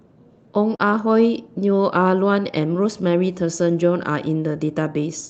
Ong Ah Hoi Neo Ah Luan and Rosemary Tessensohn Are in The Database